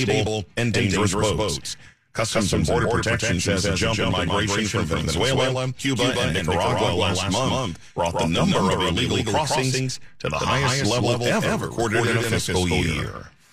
unstable, and dangerous boats. Customs and Border Protection says a jump in migration from Venezuela, Cuba, and Nicaragua last month brought the number of illegal crossings to the highest level ever recorded in a fiscal year.